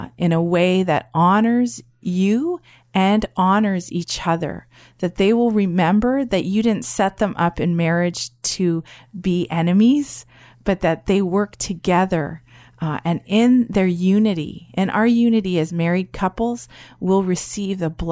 in a way that honors you and honors each other, that they will remember that you didn't set them up in marriage to be enemies, but that they work together. Uh, and in their unity, in our unity as married couples, will receive the